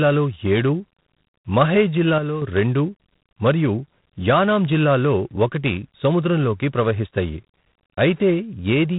జిల్లాలో ఏడు, మహే జిల్లాలో రెండు మరియు యానాం జిల్లాలో ఒకటి సముద్రంలోకి ప్రవహిస్తాయి, అయితే ఏదీ